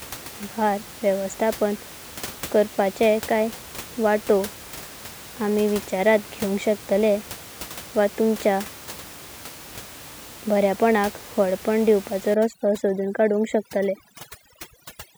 भार व्यवस्थापन करापाचे कण्य वाटोव आमि विचारण्ता। घेवपाक शकताले वा तुमच्या बऱ्यापणाका वाढपण दिउपाचो रस्तो सोडूंच काडुंका शकताले?